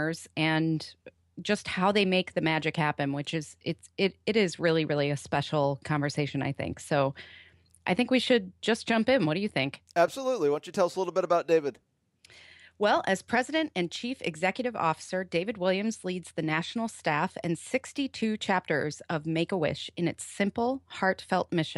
and just how they make the magic happen, which is it's it it is really really a special conversation, I think. So I think we should just jump in. What do you think? Absolutely. Why don't you tell us a little bit about David? Well, as president and chief executive officer, David Williams leads the national staff and 62 chapters of Make a Wish in its simple, heartfelt mission